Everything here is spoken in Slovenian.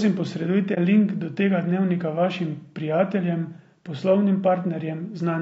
posredujte link do tega dnevnika vašim prijateljem, poslovnim partnerjem,